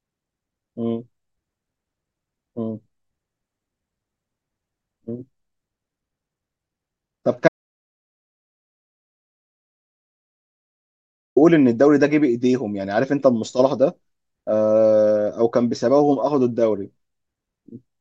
م- م- م. طب كان تقول ان الدوري ده جه بايديهم يعني عارف انت المصطلح ده آه، او كان بسببهم اخذوا الدوري